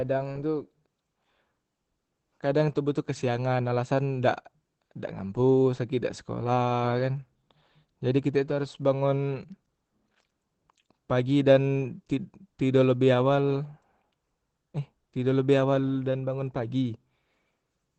begadang tu kadang tubuh tu kesiangan alasan dak dak ngampos sakit dak sekolah e kan, jadi kitek tu haros bangon pagi dan tid tido lebeh awal eh tido lebeh awal dan bangon pagi,